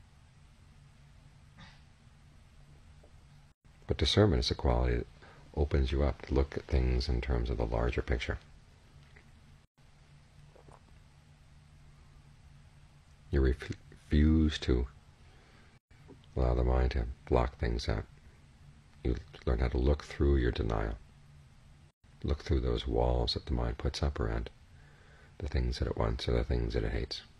But discernment is a quality that opens you up to look at things in terms of the larger picture. You refuse to allow the mind to block things out. You learn how to look through your denial, look through those walls that the mind puts up around the things that it wants or the things that it hates.